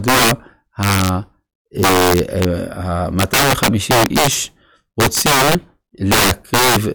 מדוע ה-250 אה, אה, איש רוצים להקריב